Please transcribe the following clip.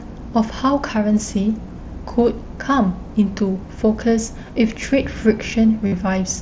of how currency could come into focus if trade friction revives